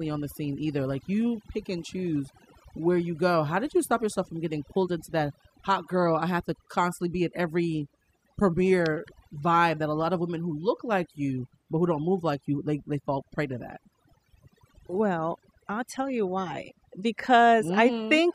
on the scene either. Like you pick and choose where you go. How did you stop yourself from getting pulled into that hot girl? I have to constantly be at every premiere vibe that a lot of women who look like you but who don't move like you they they fall prey to that. Well, I'll tell you why. Because mm-hmm. I think